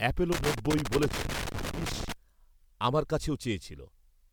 Apollo নব্বই বলেছেন, ইশ, আমার কাছেও চেয়েছিল